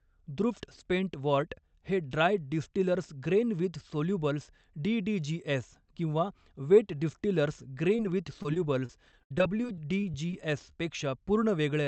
दृफ्ट spent wort हे dry distillers grain with solubles DDGS किंवा wet distillers grain with solubles WDGS पेक्षा पूर्ण वेगळे